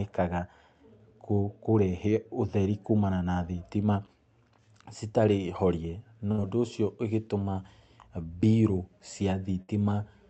kũrehe ũtheri kumana na thitima citarĩ horie, na ũndũ ũcio ũgĩtũma mbiru cia thitima